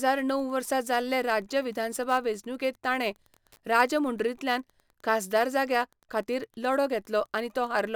हजार णव वर्सा जाल्ले राज्य विधानसभा वेंचणुकेंत ताणें राजमुंड्रींतल्यान खासदार जाग्या खातीर लढो घेतलो आनी तो हारलो.